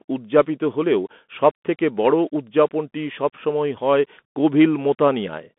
উদযাপিত হলেও, সবথেকে বড় উদযাপনটি সবসময়ই হয় কোভিল মোঁতানিয়ায়।